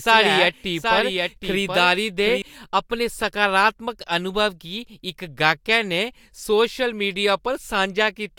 जिसलै साढ़ी हट्टी पर खरीदारी दे अपने सकारात्मक अनुभव गी इक गाह्कै ने सोशल मीडिया उप्पर सांझा कीता